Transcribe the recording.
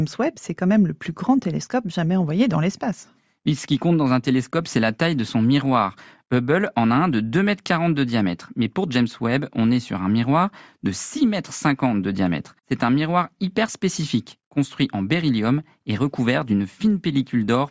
Webb, c'est quand même le plus grand télescope jamais envoyé dans l'espace. ce qui compte dans un télescope, c'est la taille de son miroir. Hubble en a un de 2,40 m de diamètre. Mais pour James Webb, on est sur un miroir de 6,50 m de diamètre. C'est un miroir hyper spécifique, construit en beryllium et recouvert d'une fine pellicule d'or